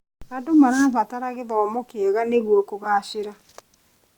Andũ marabatara gĩthomo kĩega nĩguo kũgacĩra.